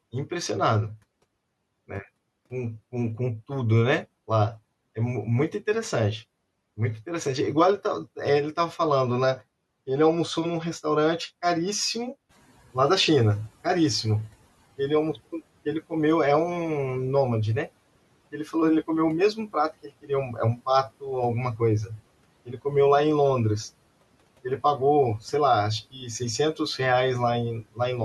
impressionado, né? Com, com, com tudo, né? Lá. É mu- muito interessante, muito interessante. É Igual ele tá, é, ele tava falando, né? Ele almoçou num restaurante caríssimo lá da China, caríssimo. Ele almoçou, ele comeu, é um nômade, né? Ele falou, ele comeu o mesmo prato que ele queria, um, é um pato alguma coisa. Ele comeu lá em Londres. Ele pagou, sei lá, acho que 600 reais lá em, lá em